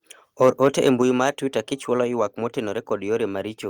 or ote e mbui mar twita kichwalo ywak motenore kod yore maricho